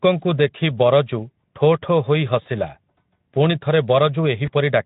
ଲୋକଙ୍କୁ ଦେଖି ବରଜୁ ଠୋ ଠୋ ହୋଇ ହସିଲା, ପୁଣି ଥରେ ବରଜୁ ଏହିପରି